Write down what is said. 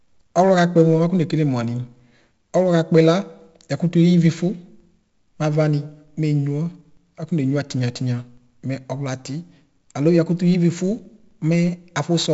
Ɔwlɔ yakpɛ mʋa makɔ nekele mʋani ɔwlɔ yakpɛla yakʋtʋ eyɩvifʋ mavani menyua akɔ tinya tinya finna mɛ ɔwlɔ ati alʋ yakʋfʋ yivifʋ mɛ afʋsʋ